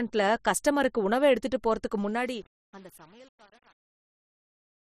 கஸ்டமருக்கு உணவ எடுத்துட்டு போறதுக்கு முன்னாடி அந்த சமையல்காரர் அது மேலேயே தும்மினதப் பாத்து